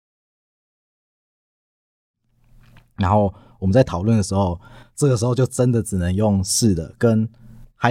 搭配起来的时候，就会完全是不一样的逻辑。然后我们在讨论的时候，这个时候就真的只能用是的，跟还